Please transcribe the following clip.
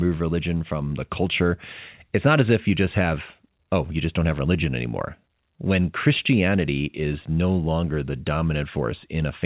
remove religion from the culture. It's not as if you just have, oh, you just don't have religion anymore. When Christianity is no longer the dominant force in a